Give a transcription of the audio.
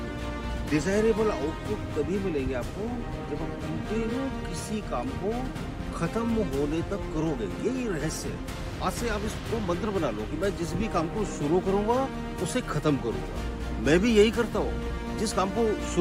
desirable output तभी मिलेंगे आपको जब आप कंटिन्यू किसी काम को ख़त्म होने तक करोगे यही रहस्य है आज से आप इसको मंत्र बना लो कि मैं जिस भी काम को शुरू करूँगा उसे ख़त्म करूँगा मैं भी यही करता हूँ जिस काम को